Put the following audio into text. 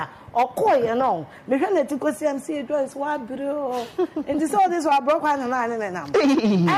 ọkọ yẹn náà mehwẹ na ti ko si mc joyce wa abiri o nti sẹ ọdi sọ aburọkọ anana anana nam ẹ